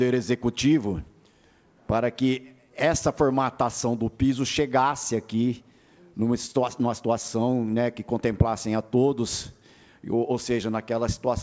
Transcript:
Executivo, para que essa formatação do piso chegasse aqui numa, situa numa situação né, que contemplassem a todos, ou, ou, seja, naquela situação